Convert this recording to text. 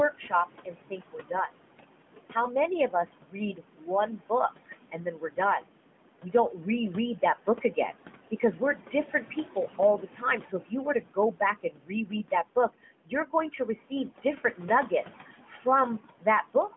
workshop and think we're done? How many of us read one book and then we're done? We don't reread that book again because we're different people all the time. So if you were to go back and reread that book, you're going to receive different nuggets from that book.